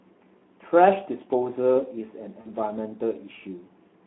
thrash disposal is an environmental issue